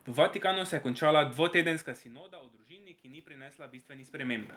V Vatikanu se je končala dvotedenska sinoda o družini, ki ni prinesla bistvenih sprememb.